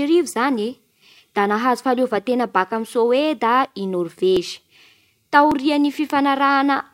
arivo zany e da nahazo fahaleovan-tena baka amin'i Soeda i Norvezy. Taorian'ny fifanarahana